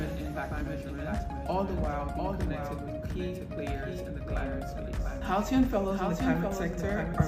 and climate impact measurement, all the while being connected with key players in the climate space. Halcyon Fellows in the climate